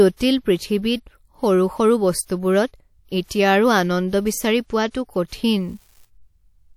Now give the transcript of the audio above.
জটিল পৃথিৱীত সৰু সৰু বস্তুবোৰত এতিয়া আৰু আনন্দ বিচাৰি পোৱাটো কঠিন।